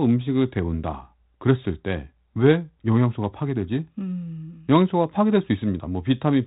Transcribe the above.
음식을 데운다. 그랬을 때 왜 영양소가 파괴되지? 음. 영양소가 파괴될 수 있습니다. 뭐 비타민